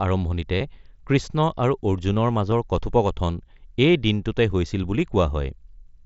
আৰম্ভণিতে কৃষ্ণ আৰু অৰ্জুনৰ মাজৰ কথোপকথন এই দিনটোতে হৈছিল বুলি কোৱা হয়।